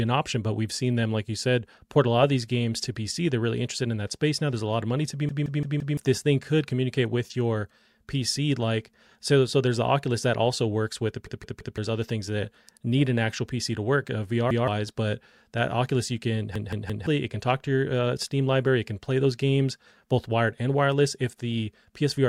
an option, but we've seen them, like you said, port a lot of these games to PC. They're really interested in that space now. There's a lot of money to be made. If this thing could communicate with your PC like so so there's the Oculus that also works with the PC and there's other things that need an actual PC to work uh, VR wise but that Oculus you can have wirelessly it can talk to your uh, Steam library it can play those games both wired and wireless if the PSVR